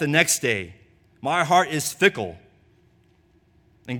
the next day. My heart is fickle. And